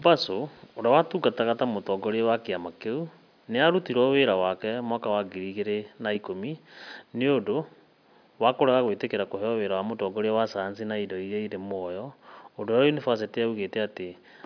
Kubasu, ũrĩa watungataga ta mũtongoria wa kĩama kĩu, nĩ aarutirwo wĩra mwaka wa ngiri igĩrĩ na ik ũmi nĩ ũndũ wa kũrega gwĩtĩkĩra kũheo wĩra wa mũtongoria wa sayansi ya indo iria irĩ muoyo, ũndũ ũrĩa yunibathĩtĩ yoigĩte atĩ